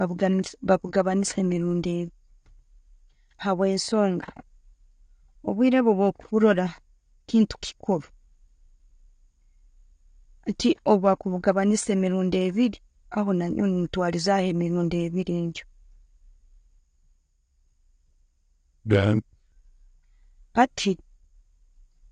babugabanize emirundi, habwensonga, obwire obwo bwokurora kintu kikuru. Hati, obwakubakanisa emirundi ebiri, aho nanyowe nentwalizaho emirundi ebiri ntyo. Hati,